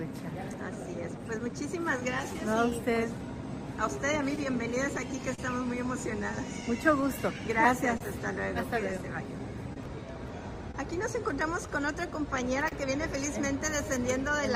aprovechar. Así es, pues muchísimas gracias. a usted. Pues, a usted y a mí, bienvenidas aquí que estamos muy emocionadas. Mucho gusto. Gracias, gracias. hasta luego. Hasta luego. Aquí nos encontramos con otra compañera que viene felizmente descendiendo del